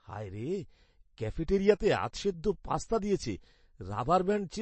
হায় রে, ক্যাফেটেরিয়াতে আধসেদ্ধ পাস্তা দিয়েছে। Rubber band